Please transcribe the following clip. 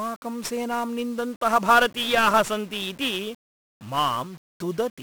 सेनां निन्दन्तः भारतीयाः सन्ति इति मां तुदति।